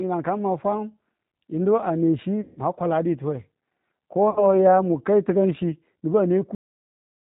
yinang ka ma fwange yinu a ne chi mwa kwaladituwe kono a ya mu kai ti̱kanchi nubu a ne ku kayitu